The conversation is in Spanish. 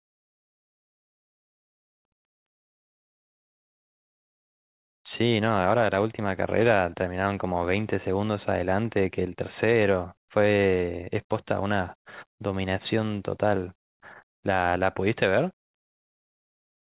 Sí, no, ahora la última carrera terminaron como 20 segundos adelante que el tercero. Fue expuesta a una dominación total. ¿La, la pudiste ver?